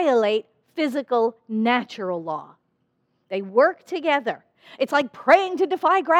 violate physical, natural law. They work together. It's like praying to defy